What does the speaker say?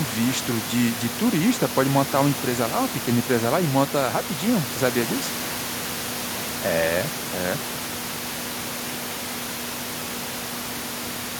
visto de, de turista pode montar uma empresa lá, uma pequena empresa lá, e monta rapidinho? Você sabia disso? É, é.